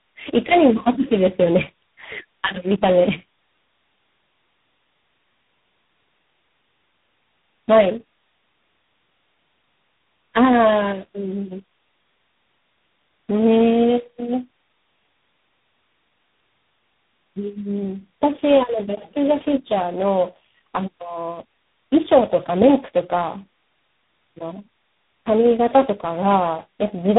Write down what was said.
いかにも博士ですよね。あの見た目。はい。ああ、うん。ねえ。うんうん私、あの、バックトゥザフューチャーの、あの、衣装とかメイクとか、あの髪型とかが、やっぱ時